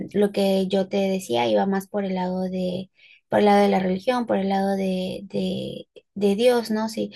lo que yo te decía iba más por el lado de, por el lado de la religión, por el lado de, de, de Dios, ¿no? Si,